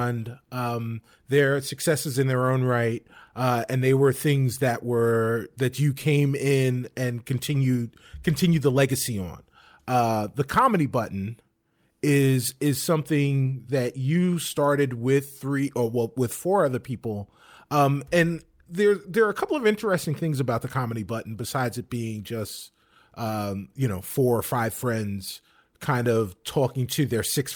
um, their successes in their own right, uh, and they were things that were that you came in and continued continued the legacy on. Uh, the comedy button is is something that you started with three or well with four other people, um, and there there are a couple of interesting things about the comedy button besides it being just um, you know four or five friends kind of talking to their sixth